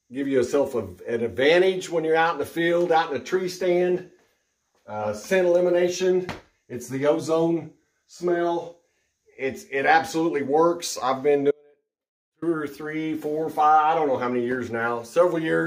give yourself a, an advantage when you're out in the field, out in a tree stand. Uh, scent elimination, it's the ozone smell. It's It absolutely works. I've been doing two or three, four, five, I don't know how many years now, several years,